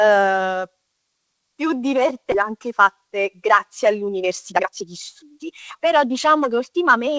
più divertenti, anche fatte grazie all'univesità, grazie agli studi. Però diciamo che ultimamente